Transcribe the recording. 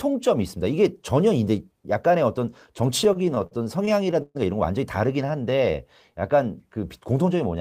공통점이 있습니다. 이게 전혀 인제 약간의 어떤 정치적인 어떤 성향이라든가 이런 거 완전히 다르긴 한데 약간 그 공통점이